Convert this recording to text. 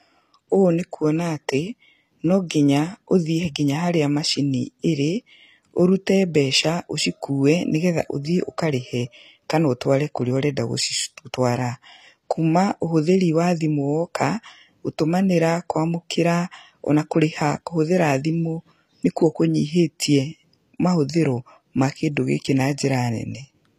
ũũ nĩ kuona atĩ no nginya ũthiĩ nginya harĩa macini ĩrĩ, ũrute mbeca ũcikue, nĩgetha ũthiĩ ũkarĩhe kana ũtware kũrĩa ũrenda gũcitwara, kuuma ũhũthĩri wa thimũ woka, gũtũmanĩra, kwamũkĩra ona kũrĩha kũhũthĩra thimũ nĩkuo kũnyihĩtie mahũthĩro ma kĩndũ gĩkĩ na njĩra nene.